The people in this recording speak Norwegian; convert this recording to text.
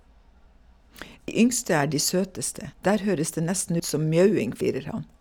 yngste er de søteste, der høres det nesten ut som mjauing, flirer han.